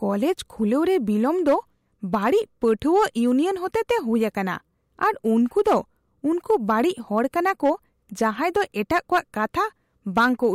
college ᱠᱷᱩᱞᱟᱹᱣ ᱨᱮ ᱵᱤᱞᱚᱢ ᱫᱚ ᱵᱟᱹᱲᱤᱡ ᱯᱟᱹᱴᱷᱩᱣᱟᱹ ᱤᱭᱩᱱᱤᱭᱚᱱ ᱦᱚᱛᱮᱛᱮ ᱦᱩᱭ ᱟᱠᱟᱱᱟ ᱟᱨ ᱩᱱᱠᱩ ᱫᱚ ᱩᱱᱠᱩ ᱵᱟᱹᱲᱤᱡ ᱦᱚᱲ ᱠᱟᱱᱟᱠᱩ ᱡᱟᱦᱟᱸᱭ ᱫᱚ ᱮᱴᱟᱜ ᱠᱚᱣᱟᱜ ᱠᱟᱛᱷᱟ ᱵᱟᱝ ᱠᱚ